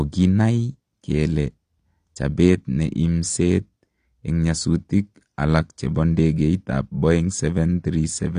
koginai kele chapeet ne imseet en nyasutik alag chepo ndegeit ap Boeng 737